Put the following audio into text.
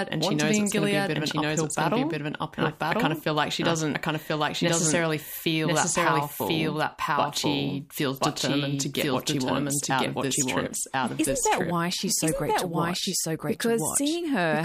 want to be in Gilead, and she knows it's going to be a bit of an uphill battle. And I, I kind of feel like she doesn't necessarily feel that powerful, but she feels determined to get what she wants out of this trip. Isn't that why she's so great to watch?